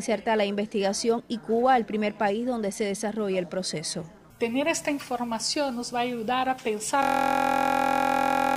inserta a la investigación y Cuba el primer país donde se desarrolla el proceso. Tener esta información nos va a ayudar a pensar